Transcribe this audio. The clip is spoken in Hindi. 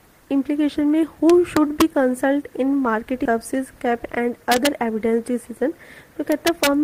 implication में who should be consult in marketing services cap and other evidence decision तो कहता फॉर्म